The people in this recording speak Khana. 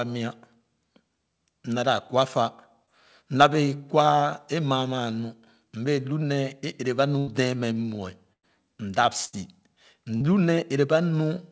mya m da daa kwata m na bee kwa é maa maa nu m bee lu nee é ɛrɛ ba nu dɛɛ mɛ muɛ m dap si m lu nee ɛrɛ ba nu